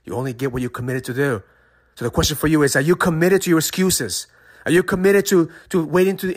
You only get what you're committed to do. So the question for you is, are you committed to your excuses? Are you committed to, to waiting to,